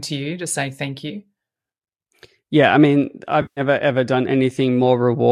to you to say thank you? Yeah, I mean, I've never ever done anything more rewarding